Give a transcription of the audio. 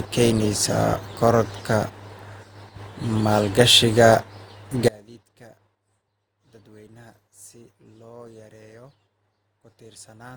keenaysaa korodhka maalgashiga